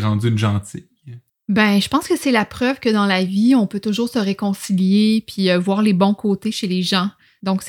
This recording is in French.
rendu une gentille? Ben, je pense que c'est la preuve que dans la vie, on peut toujours se réconcilier puis euh, voir les bons côtés chez les gens. Donc, c'est